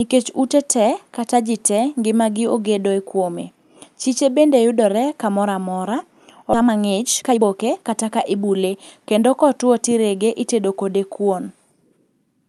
nikech ute tee, kata ji tee ngimagi ogedo kuome. Chiche bende yudore kamoro amora. cham mang'ich ka iboke kata ka ibule, kendo kotwo tirege, itedo kode kuon.